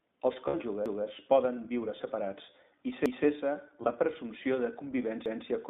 Els cònjuges poden viure separats, i cessa la presumpció de convivència